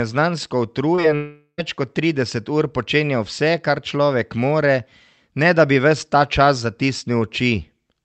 neznansko utrujen, več kot trideset ur počenjal vse, kar človek more, ne da bi ves ta čas zatisnil oči.